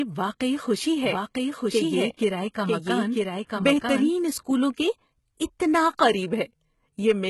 واقعی خوشی ہے کہ یہ کرایے کا مکان بہترین اسکولوں کے اتنا قریب ہے۔ یہ